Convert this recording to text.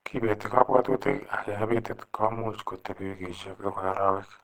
Kibeti kabwatutik ak ke ebit it ko much kotepi wiikiisiek akoi arowek.